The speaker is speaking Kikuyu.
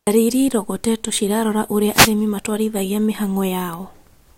Ndari irĩa irogotetwo cirarora ũrĩa arĩmi matwarithagia mĩhang'o yao